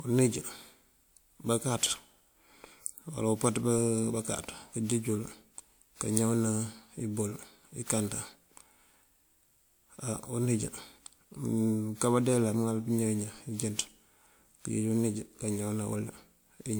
Unij bakáaţ uwala umpaţ bakáaţ kanjeej wël kañawëna ibol, inkanda. Aà unij mënká bandeela amëŋal pëñaw iñan injënţ kënjeej unij kañawëna wël